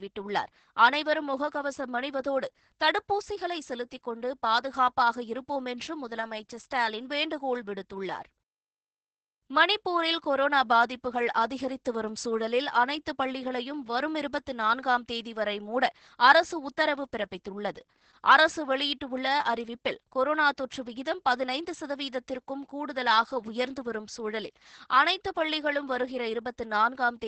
பதிவிட்டுள்ளார் அனைவரும் முகக்கவசம் அணிவதோடு தடுப்பூசிகளை செலுத்திக் கொண்டு பாதுகாப்பாக இருப்போம் என்று முதலமைச்சர் ஸ்டாலின் வேண்டுகோள் விடுத்துள்ளார் மணிப்பூரில் கொரோனா பாதிப்புகள் அதிகரித்து வரும் சூழலில் அனைத்து பள்ளிகளையும் வரும் இருபத்தி நான்காம் தேதி வரை மூட அரசு உத்தரவு பிறப்பித்துள்ளது அரசு வெளியிட்டுள்ள அறிவிப்பில் கொரோனா தொற்று விகிதம் பதினைந்து சதவீதத்திற்கும் கூடுதலாக உயர்ந்து வரும் சூழலில் அனைத்து பள்ளிகளும் வருகிற இருபத்தி நான்காம்